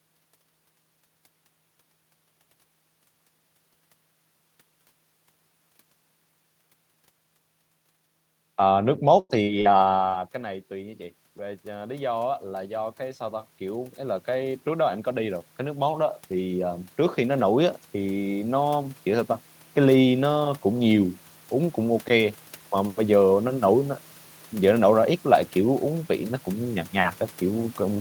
Ờ, nước mốt thì à, cái này tùy nha chị về à, lý do á, là do cái sao ta kiểu ấy là cái trước đó em có đi rồi cái nước mốt đó thì à, trước khi nó nổi á, thì nó kiểu sao ta cái ly nó cũng nhiều uống cũng ok mà bây giờ nó nổi nó, giờ nó nổi ra ít lại kiểu uống vị nó cũng nhạt nhạt á, kiểu cũng,